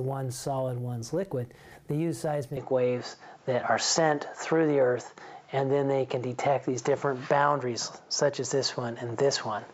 one's solid, one's liquid. They use seismic waves that are sent through the Earth, and then they can detect these different boundaries, such as this one and this one.